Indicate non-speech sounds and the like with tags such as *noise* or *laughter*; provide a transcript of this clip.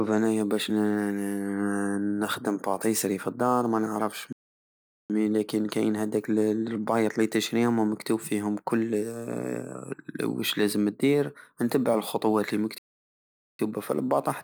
أنيا ننننن- نخدم باتيسري فالدار مانعرفش ولاكين كاين هاداك لبايط لي تشريهم مكتوب فيهم ك- *hesitation* كل وش لازم الدير نتبع الخطوات المكتوبة فالباطة حتى